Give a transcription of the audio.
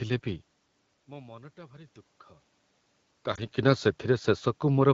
ବି ମୋ' ମନଟା ଭାରି ଦୁଃଖ କାହିଁକିନା ସେଥିରେ ଶେଷକୁ ମୋର